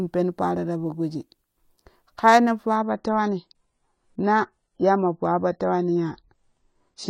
in pen paro rapo goji ka yene fuwa po tewani na yamma tuwapo tewani ya